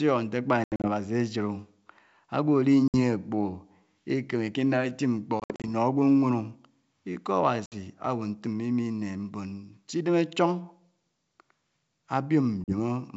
sue kè àkpà nèm Ábási èchid o, ágwò ádinǐèhè ákpgo, ikèmèkè inám èti mkpò inò ágwò nwèn o, ikó Áwási ábò ntó mi nè mbòn sè idèm áchòng, ábiòm mbiònò